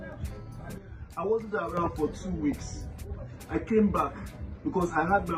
I wasn't around for two weeks. I came back because I had my